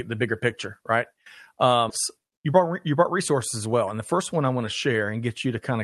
the bigger picture, right? Um, let's you brought you brought resources as well, and the first one I want to share and get you to kind